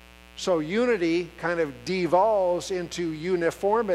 So unity kind of devolves into uniformity,